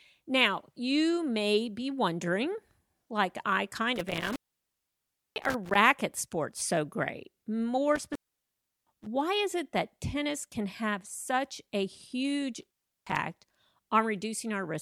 Now, you may be wondering, like I kind racket sports so great? More why is it that tennis can have such a huge impact on reducing our risk